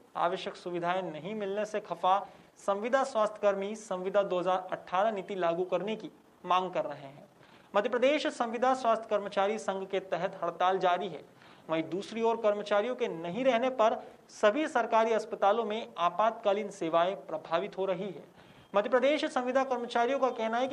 आवश्यक सुविधाएं नहीं मिलने से खफा संविदा स्वास्थ्यकर्मी संविदा 2018 नीति लागू करने की मांग कर रहे हैं मध्य प्रदेश संविदा स्वास्थ्य कर्मचारी संघ के तहत हड़ताल जारी है वहीं दूसरी ओर कर्मचारियों के नहीं रहने पर सभी सरकारी अस्पतालों में आपातकालीन सेवाएं प्रभावित हो रही है मध्य प्रदेश संविदा कर्मचारियों का कहना है कि